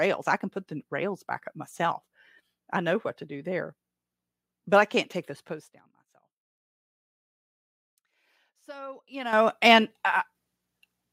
rails i can put the rails back up myself I know what to do there, but I can't take this post down myself. So, you know, and I, uh,